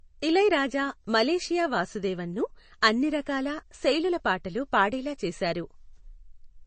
Ilaiyaraaja Malaysia వాసుదేవన్ను అన్ని రకాల, శైలుల పాటలు పాడేలా చేశారు.